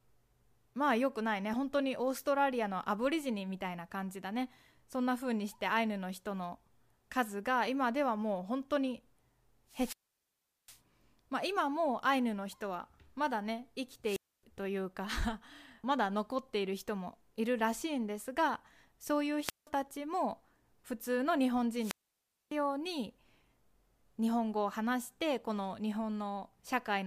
まあ良くないね本当にオーストラリアのアボリジニみたいな感じだねそんな風にしてアイヌの人の数が今ではもう本当にまあ、今もアイヌの人はまだね生きてというか まだ残っている人もいるらしいんですがそういうたちも普通の日本人ように日本語を話してこの日本の社会